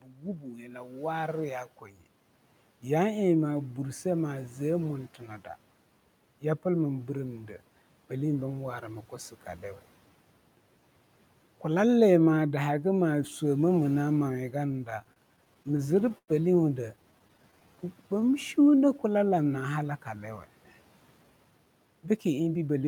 bii gu buya nab warir ya kwanye ya eing maa burseh maa zea muntinida yapilmin biremnide baleauwei bam warama kossuwea kullali maa da hagi maa swea maag muna ma weganida mi zir baleauwei dea bab shunne kullalamna hala kaliweag biki eing be ba